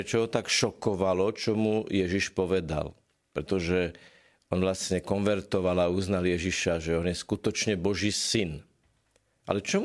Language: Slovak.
prečo ho tak šokovalo, čo mu Ježiš povedal. Pretože on vlastne konvertoval a uznal Ježiša, že on je skutočne Boží syn. Ale čo